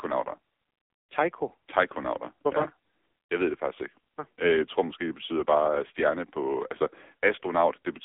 taikonauter. Taiko? Taikonauter. Hvorfor? Ja. Jeg ved det faktisk ikke. Nå. Øh, jeg tror måske, det betyder bare stjerne på... Altså, astronaut, det